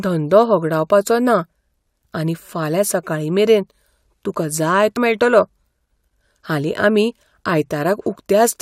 धंदो होगडावपाचो ना आनी फाल्यां सकाळीमेरेन तुका जाय मेळटलो. हालीं आमी आयताराक उकते आसतात.